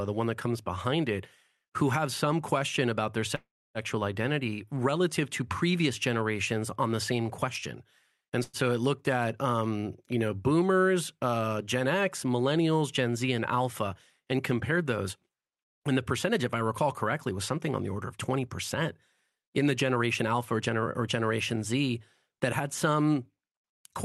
the one that comes behind it, who have some question about their sexual identity relative to previous generations on the same question. And so it looked at, um, you know, boomers, uh, Gen X, millennials, Gen Z, and Alpha, and compared those. And the percentage, if I recall correctly, was something on the order of 20% in the Generation Alpha or, gener- or Generation Z that had some